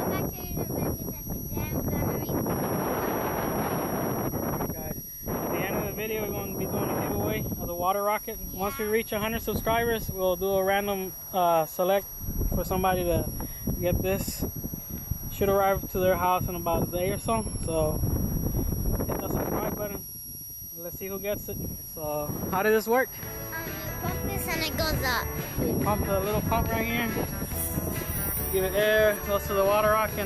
the end of video we're going to be doing a giveaway of the water rocket once we reach 100 subscribers we'll do a random uh, select for somebody to get this should arrive to their house in about a day or so so Let's see who gets it. So, how does this work? Um, you pump this and it goes up. You pump the little pump right here. Give it air, goes to the water rock, and